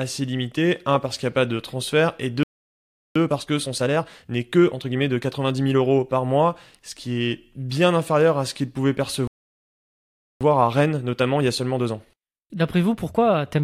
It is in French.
assez limité. Un, parce qu'il n'y a pas de transfert. Et deux, parce que son salaire n'est que, entre guillemets, de 90 000 euros par mois, ce qui est bien inférieur à ce qu'il pouvait percevoir à Rennes, notamment il y a seulement deux ans. D'après vous, pourquoi Thème